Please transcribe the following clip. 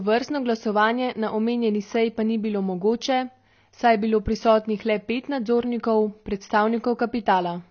Tovrstno glasovanje na omenjeni seji pa ni bilo mogoče, saj je bilo prisotnih le pet nadzornikov, predstavnikov kapitala.